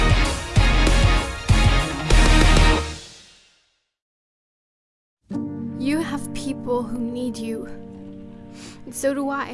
You have people who need you. And so do I.